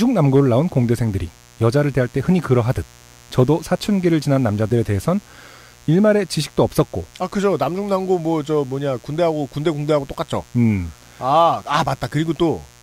남고를 나온 공대생들이 여자를 대할 때 흔히 그러하듯 저도 사춘기를 지난 남자들에 대해선 일말의 지식도 없었고. 아, 그죠. 남중 남고 뭐 저 뭐냐 군대하고 군대 공대하고 똑같죠. 음. 아, 아 맞다. 그리고 또